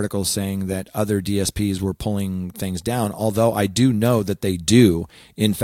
articles saying that other DSPs were pulling things down, although I do know that they do, in